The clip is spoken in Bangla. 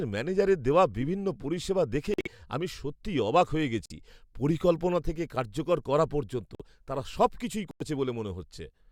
ম্যানেজারের দেওয়া বিভিন্ন পরিষেবা দেখে আমি সত্যিই অবাক হয়ে গেছি, পরিকল্পনা থেকে কার্যকর করা পর্যন্ত, তারা সবকিছুই করেছে বলে মনে হচ্ছে!